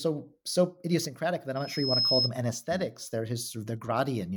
so so idiosyncratic that I'm not sure you want to call them anesthetics. They're his sort of the Gradian. You